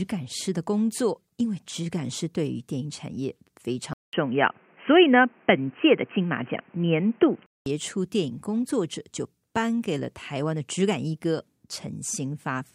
感师的工作，因为质感师对于电影产业非常的重要，所以呢，本届的金马奖年度杰出电影工作者就颁给了台湾的质感一哥。陈兴发